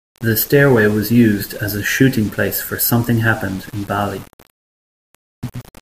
The stairway was used as a shooting place for Something Happened in Bali.